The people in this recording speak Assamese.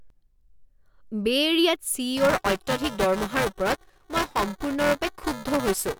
বে' এৰিয়াত চিইঅ' ৰ অত্যধিক দৰমহাৰ ওপৰত মই সম্পূৰ্ণৰূপে ক্ষুব্ধ হৈছোঁ।